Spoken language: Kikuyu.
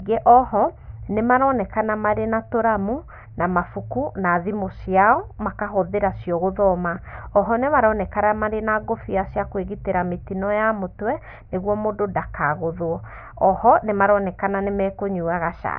Ningĩ oho, nĩ maronekana marĩ na tũramu, na mabuku, na thimũ ciao, makahũthĩra cio gũthoma. Oho nĩ maronekana marĩ na ngũbia cia kwĩgitĩra mĩtino ya mũtwe, nĩguo mũndũ ndakagũthwo. Oho nĩ maronekana nĩmekũnyuaga cai.